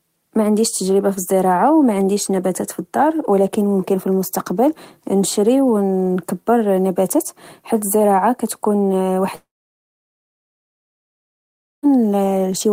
معنديش تجربة في الزراعة ومعنديش نباتات فالدار ولكن في المستقبل نشري ونكبر نباتات حيت الزراعة كتكون واحد لشي